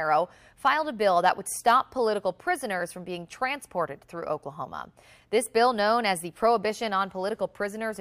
Arrow filed a bill that would stop political prisoners from being transported through Oklahoma. This bill, known as the Prohibition on Political Prisoners